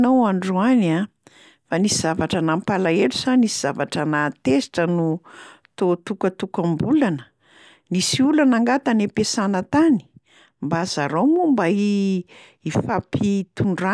ianao androany a! Fa nisy zavatra nampalahelo sa nisy zavatra nahatezitra no toa tokatokam-bolana? Nisy olana anga tany am-piasana tany? Mba zarao moa mba i- ifampitondrana